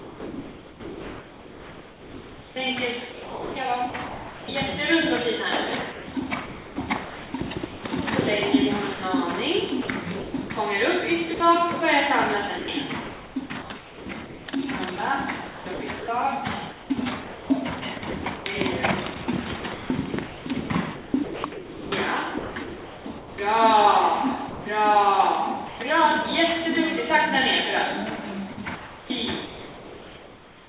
Tänk dig skor, galopp. Det är jätterunt och fin här nu. Så lägger vi handen en aning. Fångar upp ytterbak och börjar samla den igen.